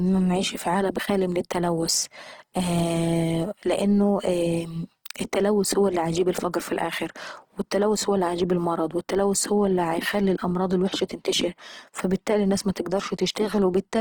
انا نعيش في عالم خالي من التلوث. لأنه التلوث هو اللي عيجيب الفقر في الآخر، التلوث هو اللي عيجيب المرض، وهو اللي عيخلي الأمراض الوحشة تنتشر. فالبتالي الناس متقدرش تشتغل وبالتالي